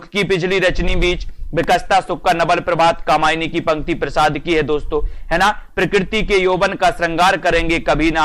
की पिछली रचनी बीच विकसता सुख का नबल प्रभात कामायनी की पंक्ति प्रसाद की है दोस्तों है ना प्रकृति के यौवन का श्रृंगार करेंगे कभी ना